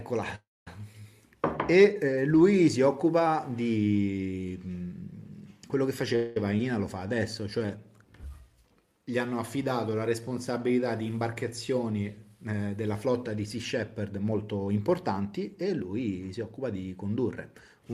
eccola. E eh, lui si occupa di mm, quello che faceva in marina lo fa adesso, cioè gli hanno affidato la responsabilità di imbarcazioni eh, della flotta di Sea Shepherd molto importanti e lui si occupa di condurre.